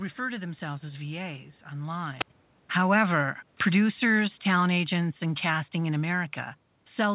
refer to themselves as VAs online. However, producers, talent agents, and casting in America seldom,